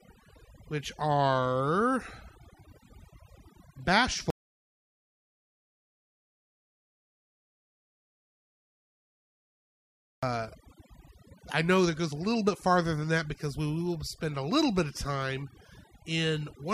which are Bashful Uh, I know that goes a little bit farther than that because we will spend a little bit of time in